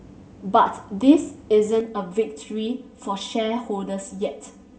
but this isn't a victory for shareholders yet